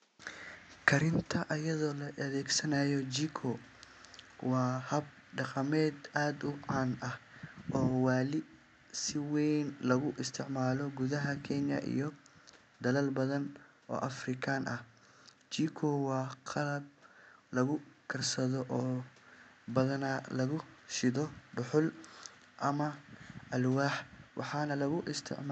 Karinta iyadoo la adeegsanayo jiko waa hab dhaqameed aad u caan ah oo wali si weyn loogu isticmaalo gudaha Kenya iyo dalal badan oo Afrikaan ah. Jiko waa qalab lagu karsado oo badanaa lagu shido dhuxul ama alwaax, waxaana lagu isticmaalaa